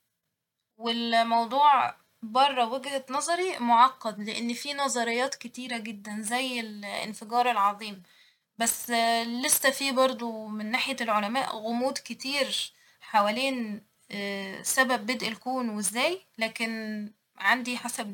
، والموضوع بره وجهة نظري معقد لإن في نظريات كتيرة جدا زي ال- الانفجار العظيم بس لسه في برضه من نحية العلماء غموض كتير حوالين سبب بدء الكون وازاي لكن عندي حسب